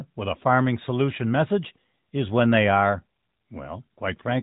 with a farming solution message is when they are, well, quite